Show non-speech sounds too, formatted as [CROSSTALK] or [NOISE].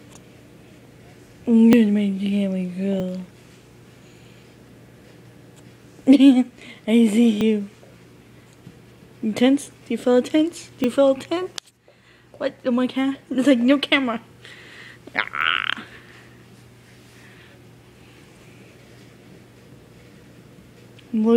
Good, my Sammy girl. [LAUGHS] I see you. You tense? Do you feel tense? Do you feel tense? What? Oh my cat? It's like no camera. Ah. I'm